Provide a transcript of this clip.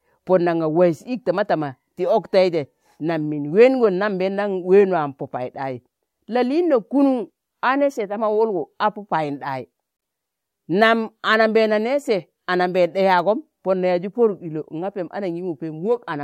pon nan ga waiz ik tama tama ti oktai je nam min waigon nam mbeedan ween na mo paiɗayi. la lịinno kunun ane se da ma wulwu apo payinɗai, nam anambeena ne se, anambeen ɗa yagom pon na yaji poduk ɗilo, nga pemo anangimu pem wok